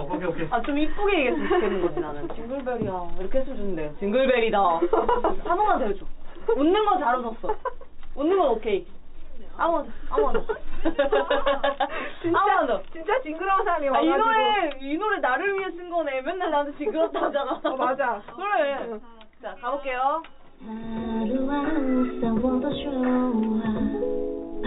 오케이, 오케이. 아, 좀 이쁘게 얘기했으면 좋겠는 거지, 나는. 징글벨이야. 이렇게 했으면 좋은데. 징글벨이다. 한번만 대줘. 웃는 건 잘 웃었어. 웃는 건 오케이. 아무나, 아무나. 진짜, 아무나. 진짜 징그러운 사람이 와. 아, 이 노래, 이 노래 나를 위해 쓴 거네. 맨날 나한테 징그럽다 하잖아. 어, 맞아. 그래. 자, 가볼게요. 하루하루 싸워도 좋아.